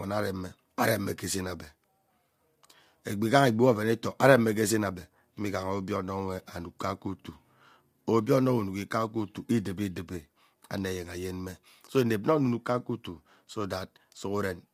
wo nne areme areme gee zeen ebe egbi ighaha egbi we oven itoo aremi gee zeen ebe mme ighaha obio nwe anuk kaeke utuu obie ono we umukhi kaeke utuu ideve ideve ano eyen ayeme so inep mme ono unuk jaeke utuu so that sughwem